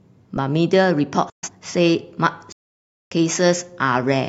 but media reports say cases are rare